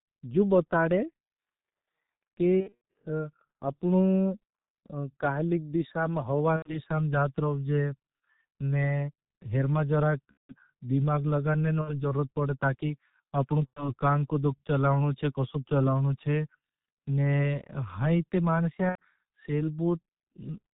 जू बताडे के अपनू काहलिक दिशाम। हवान दिशाम जात रोजे ने हेर मां जराक दिमाग लगाने ने अलग जरूरत पड़े, ताकि अपनू काँ कोड़ोग चलावनो चे, कसुग चलावनो चे। ने है इते मानस सेलबोट,